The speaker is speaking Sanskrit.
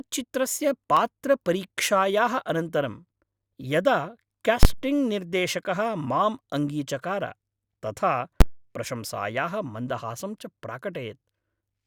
चलच्चित्रस्य पात्रपरीक्षायाः अनन्तरं यदा कास्टिङ्ग् निर्देशकः माम् अङ्गीचकार तथा प्रशंसायाः मन्दहासं च प्राकटयत्